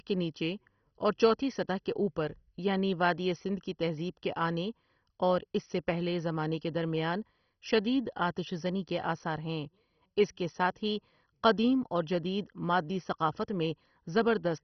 کے نیچے اور چوتھی سطح کے اوپر یعنی وادی سندھ کی تہذیب کے آنے اور اس سے پہلے زمانے کے درمیان شدید آتش زنی کے آثار ہیں اس کے ساتھ ہی قدیم اور جدید مادی ثقافت میں زبر دست